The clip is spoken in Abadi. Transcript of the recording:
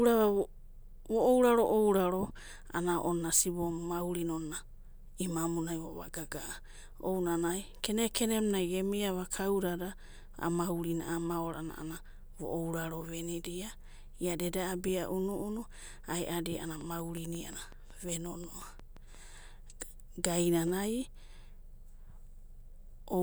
do'ourava, vo ouraro ouraro ana ona sibomu maurina imamunai vo va gaga'a, ounanai kene kene munai gemiava kaudada a'a maurina, maorana vo ounraro venidia iada eda abia unu'unu, aeadi iana maurina ve nonoa gainanai,